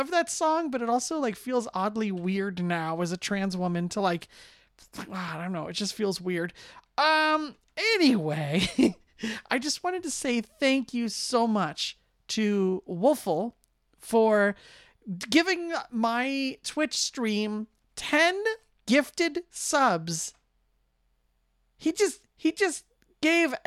that song, but it also like feels oddly weird now as a trans woman to like I don't know, it just feels weird. Um anyway, I just wanted to say thank you so much to Wolfle for giving my Twitch stream 10 gifted subs. He just he just gave